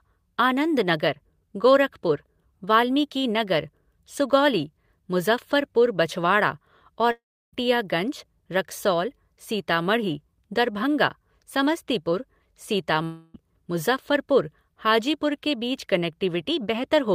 आनंदनगर, गोरखपुर, वाल्मीकिनगर, सुगौली, मुज़फ़्फ़रपुर बछवाड़ा और नरकटियागंज, रक्सौल, सीतामढ़ी, दरभंगा, समस्तीपुर, सीतामढ़ी, मुजफ्फरपुर, हाजीपुर के बीच कनेक्टिविटी बेहतर